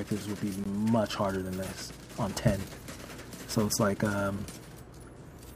Directives would be much harder than this on 10. So it's like, um,